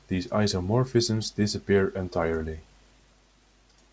these isomorphisms disappear entirely.